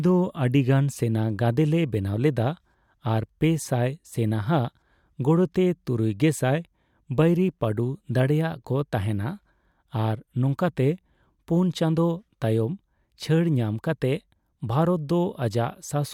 ᱫᱚ ᱟᱹᱰᱤᱜᱟᱱ ᱥᱮᱱᱟ ᱜᱟᱫᱮᱞᱮ ᱵᱮᱱᱟᱣ ᱞᱮᱫᱟ, ᱟᱨ ᱯᱮ ᱥᱟᱭ ᱥᱮᱱᱟ ᱟᱜ ᱜᱚᱲᱚᱛᱮ ᱛᱩᱨᱩᱭ ᱜᱮᱥᱟᱭ ᱵᱟᱹᱭᱨᱤᱭ ᱯᱟᱸᱰᱩ ᱫᱟᱲᱮᱭᱟᱜ ᱠᱚ ᱛᱟᱦᱮᱱᱟ, ᱟᱨ ᱱᱚᱝᱠᱟᱛᱮ ᱯᱳᱱ ᱪᱟᱸᱫᱚ ᱛᱟᱭᱚᱢ ᱪᱷᱟᱹᱲ ᱧᱟᱢ ᱠᱟᱛᱮ ᱵᱷᱟᱨᱚᱛ ᱫᱚ ᱟᱡᱟᱜ ᱥᱟᱥᱚᱱ